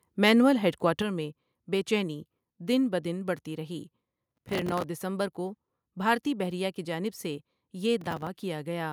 میںنیول headquarter میں بے چینی دن بدن بڑھتی رہی پھر نو دسمبر کو بھارتی بحریہ کی جانب سے یہ دعویٰ کیا گیا